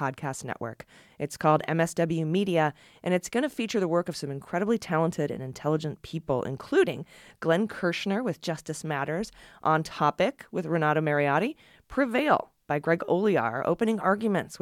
podcast network. It's called MSW Media, and it's going to feature the work of some incredibly talented and intelligent people, including Glenn Kirschner with Justice Matters, On Topic with Renato Mariotti, Prevail by Greg Olear, Opening Arguments